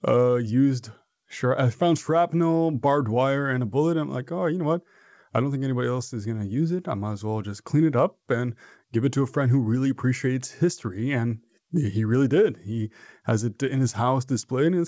uh, used, sure, I found shrapnel, barbed wire, and a bullet. I'm like, oh, you know what? I don't think anybody else is going to use it. I might as well just clean it up and give it to a friend who really appreciates history. And he really did. He has it in his house displayed, and it's